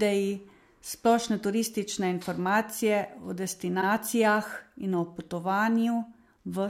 videi, splošne turistične informacije o destinacijah in o potovanju v